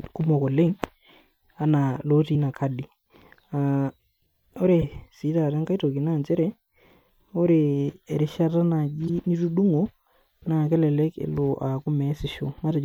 kumok oleng anaa ilotii inakadi. Ore sii taata enkae toki naa nchere ore naji erishata nitudungo naa kelelek elo aaku measisho ,